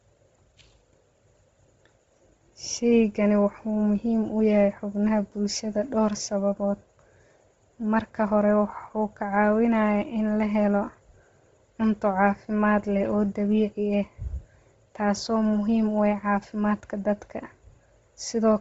Sheygani wuxuu muhiim u yahay xumnaha bulshaada door sababood, marka horee wuxuu kacawinayaa in lahelo cunto cafimaad leh o dawici eh, taso muhiim u ah cafimaadka dadka, sitho